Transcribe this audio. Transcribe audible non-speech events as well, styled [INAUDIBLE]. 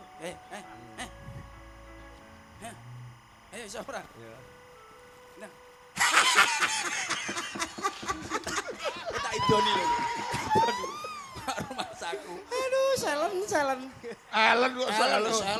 Eh, eh, eh. Ayo, eh, siapa? Iya. Nah. [LAUGHS] Kita idoni lo. rumah saku. Aduh, selen, selen. Ellen kok selen. Selen